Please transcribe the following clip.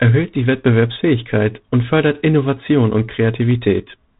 erhöht die Wettbewerbsfähigkeit, und fördert Innovation und Kreativität.